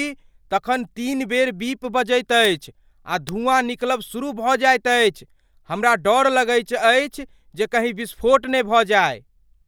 तखन तीन बेर बीप बजैत अछि आ धुआँ निकलब शुरू भऽ जाएत अछि। हमरा डर अछि जे कहीं विस्फोट न भ जाइ ।